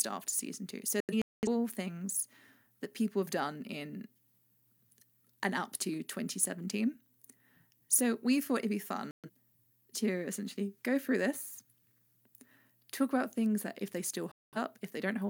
after season two. So these are all things that people have done in and up to 2017. So we thought it'd be fun to essentially go through this, talk about things that if they still up, if they don't hold